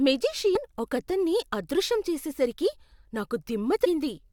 Magician ఒకతన్ని అదృశ్యం చేసేసరికి నాకు దిమ్మ తిరిగింది!